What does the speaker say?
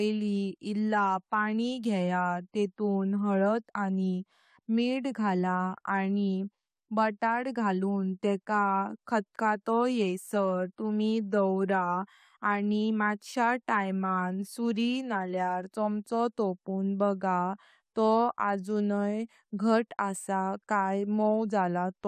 पैली इल्ला पाणी घेया तेतून हळद आणि मीठ घाला आणि बटाट घालून तेका खटखटो येयसार तुमी दोवरा आणि माश्या टाइमेआं सुरी नाल्या चमचो टोपुन बगा तो अजून घट असा काये मव झालो